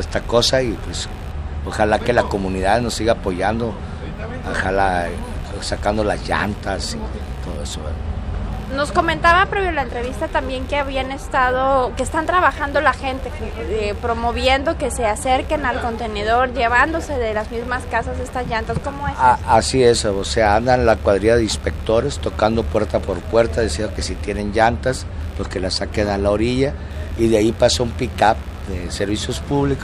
esta cosa y pues ojalá que la comunidad nos siga apoyando Ojalá sacando las llantas y, todo eso. Nos comentaba previo a la entrevista también que habían estado, que están trabajando la gente, eh, promoviendo que se acerquen al contenedor, llevándose de las mismas casas estas llantas. ¿Cómo es? Ah, así es, o sea, andan la cuadrilla de inspectores tocando puerta por puerta, diciendo que si tienen llantas, pues que las saquen a la orilla. Y de ahí pasa un pick-up de servicios públicos,